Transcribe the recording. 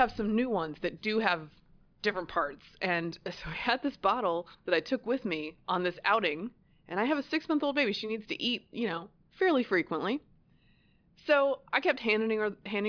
have some new ones that do have different parts. And so I had this bottle that I took with me on this outing, and I have a six month old baby. She needs to eat, you know, fairly frequently. So I kept handing her handing